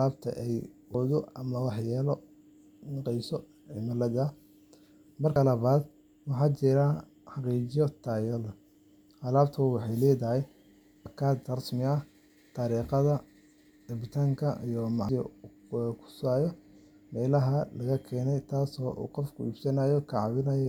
alaabta ay wasakhoobaan ama waxyeello u geysto cimilada. Marka labaad, waxaa jira xaqiijin tayo; alaabtu waxay leedahay baakad rasmi ah, taariikhaha dhicitaanka, iyo oo kusaabsan meesha laga keenay, taas oo qofka iibsada ka caawinaysa